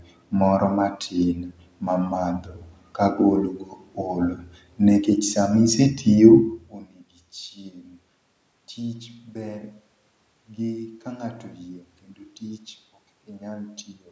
moro matin mamadho kagolo go olo nikech sama isetiyo onego ichiem, tich ber gi kangato oyieng kendo tich ok inyal tiyo